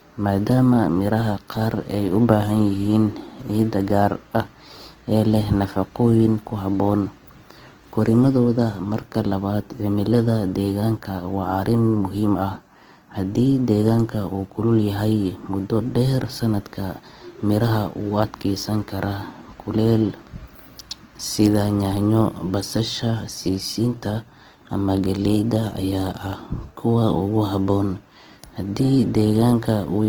maadaama miraha qaar ay u baahan yihiin ciid gaar ah oo leh nafaqooyin ku habboon korriimadooda. Marka labaad, cimilada deegaanka waa arrin muhiim ah – haddii deegaanka uu kulul yahay muddo dheer sanadka, miraha u adkeysan kara kulaylka sida yaanyo, basasha, sisinta ama galleyda ayaa ah kuwa ugu habboon. Haddii deegaanka uu